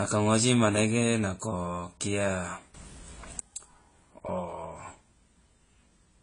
Nako ngoji manege nako kia o